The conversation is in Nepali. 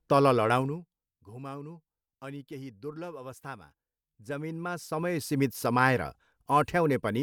तल लडाउनु, घुमाउनु अनि केही दुर्लभ अवस्थामा जमिनमा समय सीमित समाएर अँठ्याउँने पनि